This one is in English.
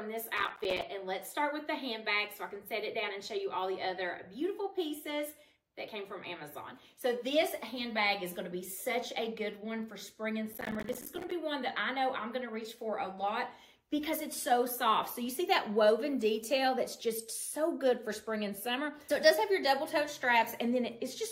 this outfit and let's start with the handbag so I can set it down and show you all the other beautiful pieces that came from Amazon. So this handbag is gonna be such a good one for spring and summer. This is gonna be one that I know I'm gonna reach for a lot because it's so soft. So you see that woven detail that's just so good for spring and summer. So it does have your double toed straps and then it's just